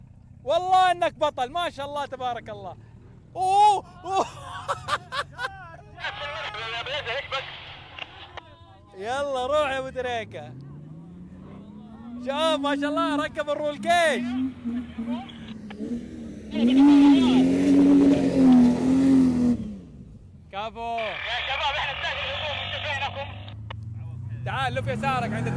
والله انك بطل ما شاء الله تبارك الله اوه, أوه. يلا روح يا ابو دريكه شوف ما شاء الله ركب الرول كيش كفو يا شباب احنا بنادي الهجوم انتوا فينكم؟ تعال لف يسارك عند